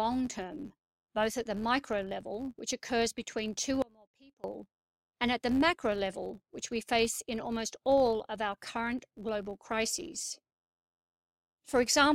long term both at the micro level, which occurs between two people, and at the macro level, which we face in almost all of our current global crises. For example,